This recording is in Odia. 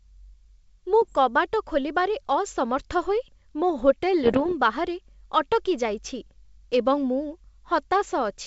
ମୁଁ କବାଟ ଖୋଲିବାରେ ଅସମର୍ଥ ହୋଇ ମୋ ହୋଟେଲ୍ ରୁମ୍ ବାହାରେ ଅଟକି ଯାଇଛି ଏବଂ ମୁଁ ହତାଶ ଅଛି।